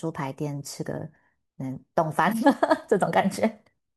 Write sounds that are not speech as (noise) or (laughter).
猪排店吃个嗯冻饭 (laughs) 这种感觉，